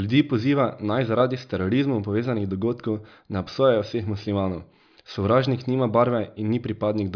Ljudi poziva, naj zaradi s terorizmom povezanih dogodkov ne obsojajo vseh muslimanov: 'Sovražnik nima barve in ni pripadnik